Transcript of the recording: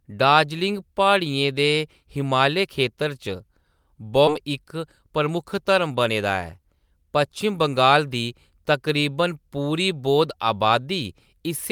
दार्जिलिंग प्हाड़ियें दे हिमालय खेतर च बौद्ध इक प्रमुख धर्म बने दा ऐ; पश्चिम बंगाल दी तकरीबन पूरी बौद्ध अबादी इस्सै